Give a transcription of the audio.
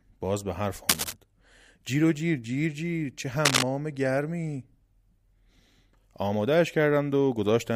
باز به حرف آمد جیر و جیر جیر جیر چه حمام گرمی آمادهش کردند و گذاشتندش